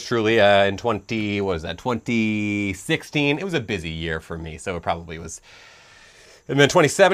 truly, uh, in 20, what was that, 2016. It was a busy year for me, so it probably was and then 2017,